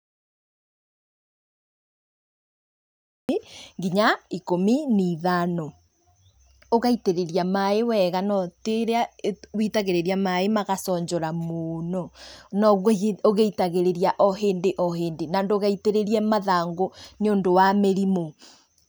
nginya ikũmi na ithano, ũgaitĩrĩria maĩ wega no tiĩrĩa woitagĩrĩria maĩ magaconjora mũno, no no gũitagĩrĩria o hĩndĩ o hĩndĩ na ndũgaitĩrĩrie mathangũ nĩ ũndũ wa mĩrimũ,